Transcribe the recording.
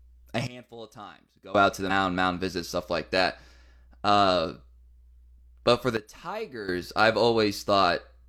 a handful of times. Go out to the mound, mound visit, stuff like that. Uh, but for the Tigers, I've always thought